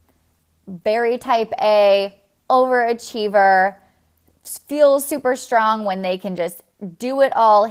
Barry type A, overachiever, feels super strong when they can just do it all,